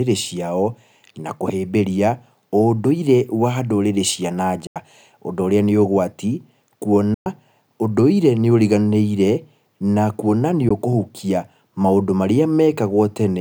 ciao, na kũhĩmbĩria ũndũire wa ndũrĩrĩ cia na nja. Ũndũ ũrĩa nĩ ũgwati, kuona ũndũire nĩ ũriganĩire, na kuona nĩ ũkũhukia maũndũ marĩa mekagwo tene